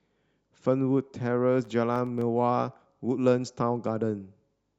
Fernwood Terrace Jalan Mawar Woodlands Town Garden